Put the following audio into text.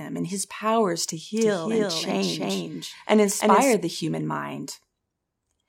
Him and His powers to heal and change and inspire the human mind.